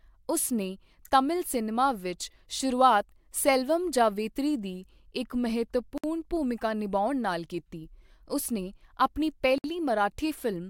ਉਸਨੇ ਤਾਮਿਲ ਸਿਨੇਮਾ ਵਿੱਚ ਸ਼ੁਰੂਆਤ ਸੇਲਵਮ ਜਾਂ ਵੇਤਰੀ ਦੀ ਇੱਕ ਮਹੱਤਵਪੂਰਣ ਭੂਮਿਕਾ ਨਿਭਾਉਣ ਨਾਲ ਕੀਤੀ, ਉਸਨੇ ਆਪਣੀ ਪਹਿਲੀ ਮਰਾਠੀ ਫਿਲਮ